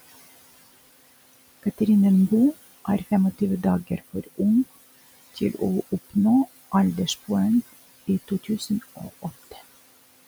Catherine Ngo er 25 dager for ung til å oppnå alderspoeng i 2008.